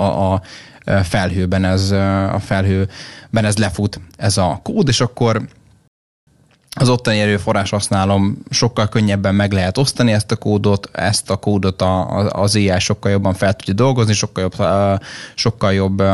a, a felhőben ez, a felhőben ez lefut ez a kód, és akkor az ottani erőforrás használom, sokkal könnyebben meg lehet osztani ezt a kódot, ezt a kódot a, az AI sokkal jobban fel tudja dolgozni, sokkal jobb, sokkal jobb